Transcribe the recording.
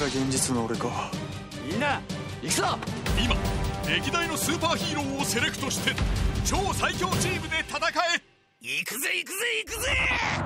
が現実の俺かみんな行くぞ今歴代のスーパーヒーローをセレクトして超最強チームで戦え行くぜ行くぜ行くぜ